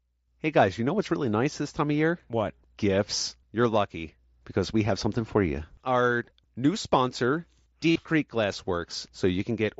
Hey guys, you know what's really nice this time of year? What? Gifts. You're lucky because we have something for you. Our new sponsor Deep Creek Glassworks. So you can get